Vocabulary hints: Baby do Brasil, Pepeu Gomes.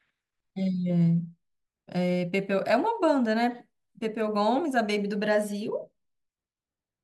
É. É, Pepeu, é uma banda, né? Pepeu Gomes, a Baby do Brasil.